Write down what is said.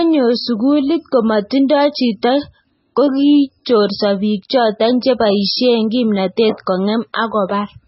konyoor sukuliit komatindoo chito kokichorsoo biik choton che bayisyeen kimnatet kong'eem ak kobaar